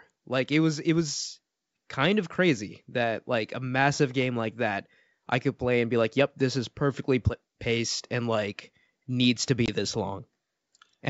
like it was it was kind of crazy that like a massive game like that I could play and be like, "Yep, this is perfectly pl- paced and like needs to be this long."